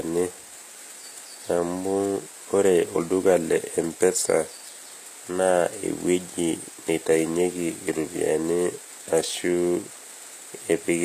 amu ore olduka le empesa naa ewueji naitainyeki iropiani ashuu epiki